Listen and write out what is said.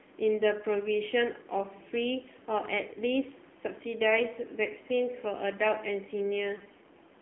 is the provision of free or at least subsidised vaccines for adults and seniors